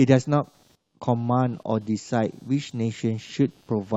does not command or decide which nations should provide